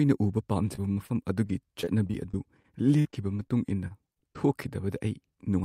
ꯎꯕ ꯄꯥꯝꯖꯕ ꯃꯐꯝ ꯑꯗꯨꯒꯤ ꯆꯠꯅꯕꯤ ꯑꯗꯨ ꯂꯦꯞꯈꯤꯕ ꯃꯇꯨꯡ ꯏꯟꯅ ꯊꯣꯛꯈꯤꯗꯕꯗ ꯑꯩ